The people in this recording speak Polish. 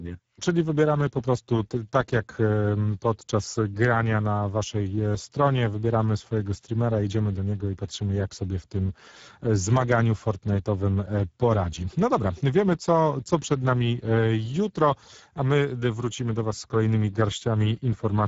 Czyli wybieramy po prostu tak jak podczas grania na waszej e, stronie, wybieramy swojego streamera, idziemy do niego i patrzymy, jak sobie w tym e, zmaganiu Fortnite'owym e, poradzi. No dobra, wiemy, co, co przed nami jutro, a my wrócimy do was z kolejnymi garściami informacji